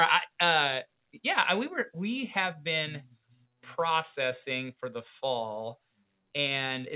right. I- Uh, yeah, we were we have been processing for the fall and